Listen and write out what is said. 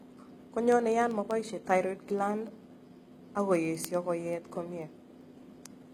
konyonee yaan maboisie thyroid gland ako yesyo koyeet komyee